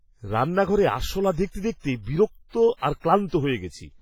রান্নাঘরে আরশোলা দেখতে দেখতে বিরক্ত আর ক্লান্ত হয়ে গেছি।